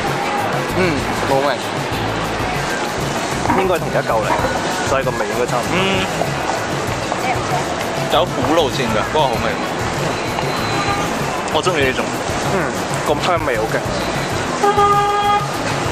嗯，冇味。應該同一嚿嚟，所以個味應該差唔多。有古路線㗎，嗰個好味。我中意呢種。嗯，咁香味好嘅。